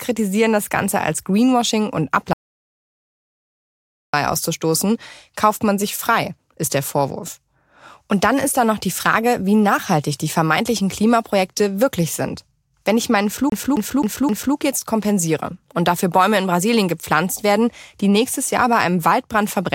kritisieren das Ganze als Greenwashing und Ablasshandel. auszustoßen, kauft man sich frei, ist der Vorwurf. Und dann ist da noch die Frage, wie nachhaltig die vermeintlichen Klimaprojekte wirklich sind. Wenn ich meinen Flug jetzt kompensiere und dafür Bäume in Brasilien gepflanzt werden, die nächstes Jahr bei einem Waldbrand verbrennen,